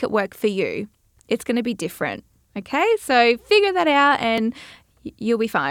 it work for you? It's going to be different. Okay? So figure that out and you'll be fine.